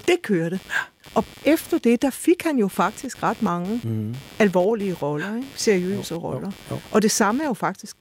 Og det kører det. Og efter det, der fik han jo faktisk ret mange mm. alvorlige roller, ikke? seriøse jo, roller. Jo, jo. Og det samme er jo faktisk